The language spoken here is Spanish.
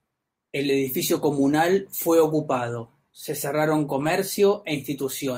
El edificio comunal fue ocupado, se cerraron comercio e instituciones